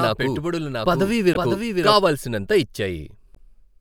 పెట్టుబడులు నాకు పదవీ విరమణకు కావలసినంత ఇచ్చాయి.